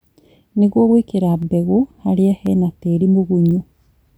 nĩguo gwĩkĩra mbegũ harĩa hena tĩri mũgunyu